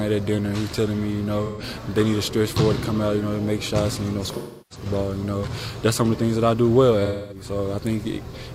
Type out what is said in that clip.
night at dinner. He was telling me, you know, they need a stretch forward to come out, you know, and make shots and, you know, score basketball. You know, that's some of the things that I do well, So I think it,